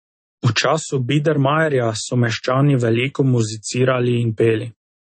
V času bidermajerja so meščani veliko muzicirali in peli.